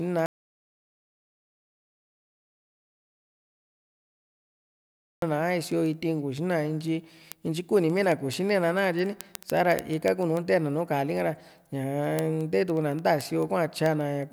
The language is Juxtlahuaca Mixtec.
xini na xinina a isio ití´n kuu xini na ntyi ntyi kuni mii na kuu xinina nakatye ni sa´ra ika kuu nùù tee na nu Kali ka ra ñaa ntee tukuna nta sío´hua tyana